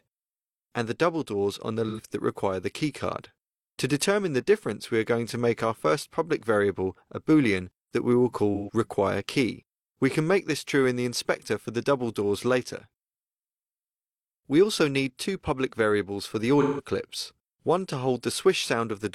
and the double doors on the lift that require the keycard. To determine the difference, we are going to make our first public variable a boolean that we will call require key. We can make this true in the inspector for the double doors later. We also need two public variables for the audio clips, one to hold the swish sound of the